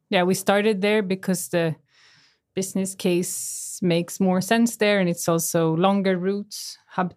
yeah, we started there because the business case makes more sense there, and it's also longer routes, hub